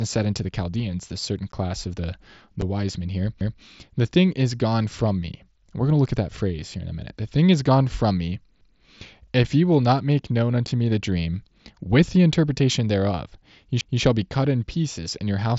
and said unto the Chaldeans, this certain class of the, the wise men here, the thing is gone from me. We're going to look at that phrase here in a minute. The thing is gone from me. If ye will not make known unto me the dream, with the interpretation thereof, ye shall be cut in pieces, and your houses